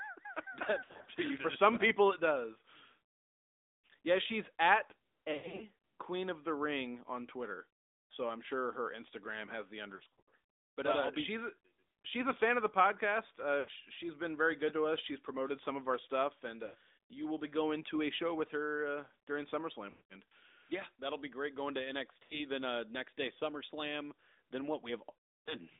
that's up to you. For decide. some people, it does. Yeah, she's at a Queen of the Ring on Twitter. So I'm sure her Instagram has the underscore. But, but uh, uh be... she's she's a fan of the podcast. Uh, sh- she's been very good to us. She's promoted some of our stuff, and uh, you will be going to a show with her uh, during SummerSlam weekend. Yeah, that'll be great. Going to NXT, then uh, next day SummerSlam, then what? We have In